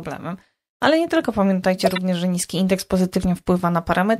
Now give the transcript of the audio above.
problemem. Ale nie tylko, pamiętajcie również, że niski indeks pozytywnie wpływa na parametry